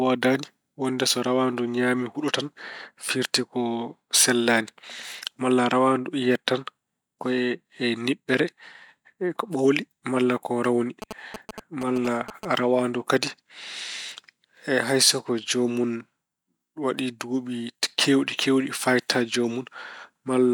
woodaani wonde so rawandu ñaami huɗo tan firti ko sellaani. Malla rawaandu yiyata tan ko e niɓɓere ko ɓaawli malla ko rawni. Malla rawandu kadi hay so ko joomun waɗi duuɓi keewɗi keewɗi faaytataa joomun. Malla